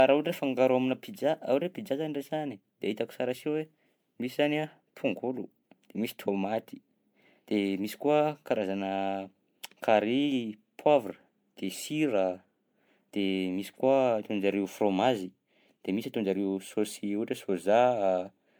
ohatra hoe fangaro aminà pizza, raha ohatra hoe pizza zany resahina e de hitako sara si hoe misy zany a tongolo, misy tômaty de misy koa karazana carry, poavra de sira, de misy koa ataon-jareo frômazy, de misy ataon-jareo saosy ohatra hoe soja